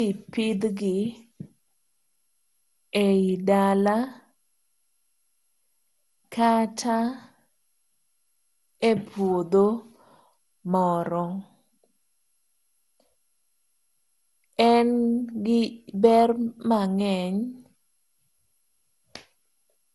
pidhgi ei dala kata e puodho moro. En gi ber mang'eny,